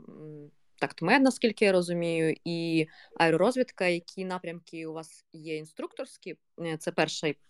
тактмед, наскільки я розумію, і аеророзвідка, які напрямки у вас є інструкторські. Е, це перша